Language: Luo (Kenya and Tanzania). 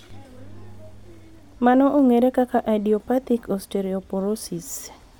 Mano ong'ere kaka idiopathic osteoporosis.